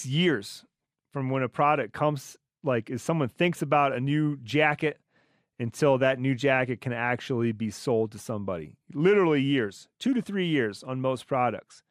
years from when a product comes like if someone thinks about a new jacket until that new jacket can actually be sold to somebody. Literally years, 2 to 3 years on most products.